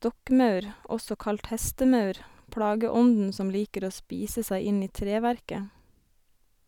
stokkmaur, også kalt hestemaur, plageånden som liker å spise seg inn i treverket?